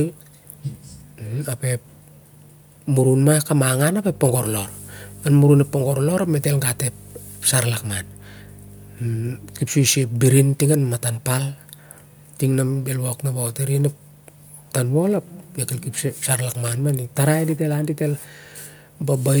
ap ep murum ma ka angau ap ep pogorlar au murum ep pogorlor ap mit gat ep amanlar kepsoi ep beren ting au matan pal ting na del wok nabaot ap de kel kepsoi ep sar lakman ma ning tarai dit el an dit el babait